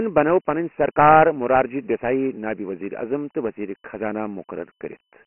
بنٲو پَنٕنۍ سرکار مرارجی ڈیسائی نٲیِب وزیر اعظم تہٕ وزیر خزانہ مقرر کٔرِتھ۔